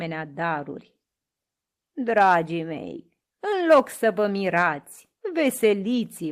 daruri. Dragii mei, în loc să vă mirați, veseliți-vă!